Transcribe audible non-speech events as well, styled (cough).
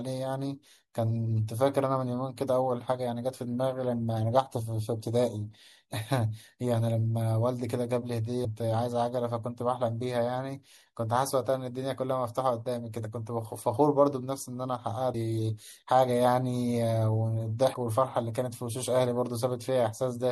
عليه يعني كنت فاكر أنا من يومين كده أول حاجة يعني جت في دماغي لما نجحت في, في ابتدائي (laughs) يعني لما والدي كده جاب لي هدية كنت عايز عجلة فكنت بحلم بيها يعني كنت حاسس وقتها إن الدنيا كلها مفتوحة قدامي كده كنت بخ- فخور برضه بنفسي إن أنا حققت حاجة يعني آه، والضحك والفرحة اللي كانت في وشوش أهلي برضه سابت فيها إحساس دافي